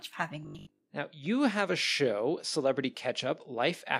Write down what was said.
for having me. Now, you have a show, Celebrity Catch Up Life After